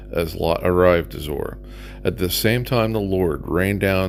as Lot arrived to Zoar. At the same time, the Lord rained down